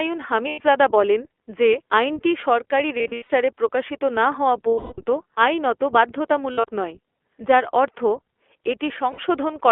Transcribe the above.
Hamidzada বলেন, যে আইনটি সরকারী রেজিস্টারে প্রকাশিত না হওয়া আইনত বাধ্যতামূলক নয়, যার অর্থ এটি সংশোধন